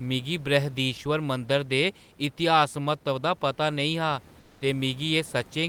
मिगी बृहदीश्वर मंदरै दे इतिहासिक म्हत्तवै दा पता नेईं हा ते मिगी एह् सच्चें